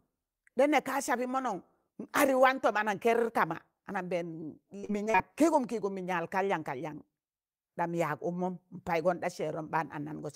ɗa nekaa sabị mọnọn, n adị wan tọm ana ker kama, anambeen min yaag kịịgụm kịịgụm, anamben yaag kalyan kalyan, ɗam yaag ụkmọm n paịgọn ɗa seerọm ɓaan anango